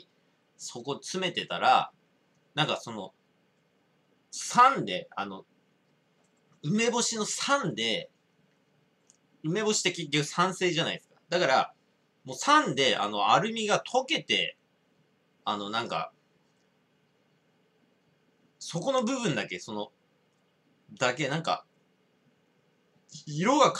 そこ詰めてたら、なんかその、3で、あの、梅干しの酸で、梅干しって結局酸性じゃないですか。だから、もう酸で、あの、アルミが溶けて、あの、なんか、そこの部分だけ、その、だけ、なんか、色が